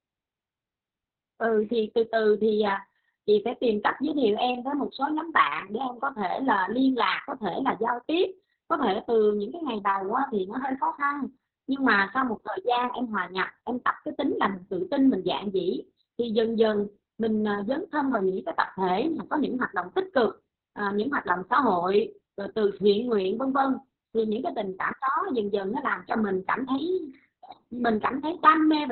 ừ thì từ từ thì à, chị sẽ tìm cách giới thiệu em tới một số nhóm bạn để em có thể là liên lạc có thể là giao tiếp có thể từ những cái ngày đầu á, thì nó hơi khó khăn nhưng mà sau một thời gian em hòa nhập em tập cái tính là mình tự tin mình dạn dĩ thì dần dần mình à, dấn thân vào những cái tập thể mà có những hoạt động tích cực à, những hoạt động xã hội rồi từ thiện nguyện vân vân thì những cái tình cảm đó dần dần nó làm cho mình cảm thấy mình cảm thấy đam mê